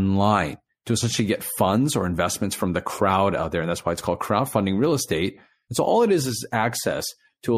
online, to essentially get funds or investments from the crowd out there. And that's why it's called crowdfunding real estate. And so all it is is access to a